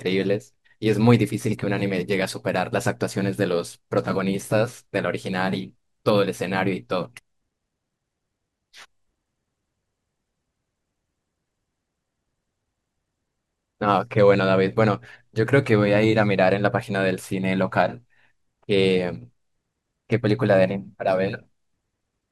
increíbles y es muy difícil que un anime llegue a superar las actuaciones de los protagonistas del original y todo el escenario y todo. No, qué bueno, David. Bueno, yo creo que voy a ir a mirar en la página del cine local qué, qué película de anime para ver.